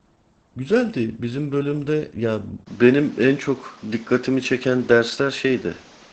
Güzeldi. Bizim bölümde ya benim en çok dikkatimi çeken dersler şeydi.